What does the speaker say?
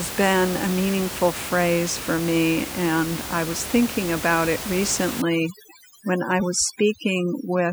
been a meaningful phrase for me, and I was thinking about it recently when I was speaking with